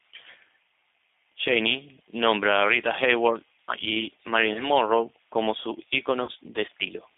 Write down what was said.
Jayne nombra a Rita Hayworth y Marilyn Monroe como sus iconos de estilo.